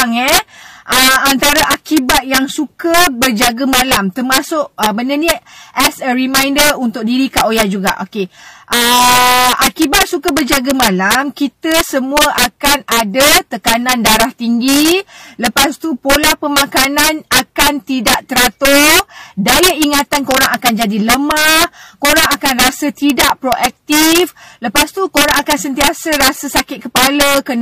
eh uh, antara akibat yang suka berjaga malam termasuk uh, benda ni as a reminder untuk diri Kak Oya juga okey uh, ah, akibat suka berjaga malam kita semua akan ada tekanan darah tinggi lepas tu pola pemakanan akan tidak teratur daya ingatan korang akan jadi lemah korang akan rasa tidak proaktif lepas tu korang akan sentiasa rasa sakit kepala kena